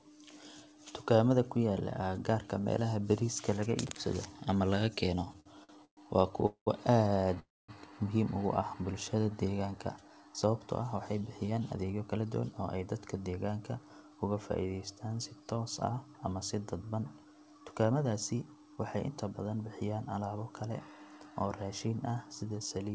Tukamada ku yaalla agagaarka meelaha bariiska laga iibsado ama laga keeno waa kuwo aad muhiim ugu ah bulshada deegaanka sababtoo ah waxay bixiyaan adeegyo kala duwan oo ay dadka deegaanka uga faa’iidaystaan si toos ah ama si dadban tukamadaasi waxay inta badan bixiyaan alaabo kale oo raashin ah sida saliidda,